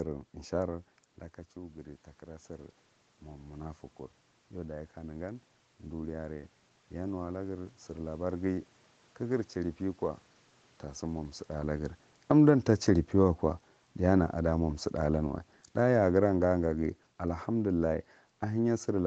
shary laka thuw gadi ta kira sir mo munofukur, yau dachi ka negan vuri are ya. Nulagre sir labar ghi kagre chiribe ko tasi mo si alagre, kagre chiribe ko tasi mo si alagre, undan ta chiribe wako ɗiyana ada m. Sida lanwa tha ya a ghira gagaghi allahanɗullah ahenya sir labar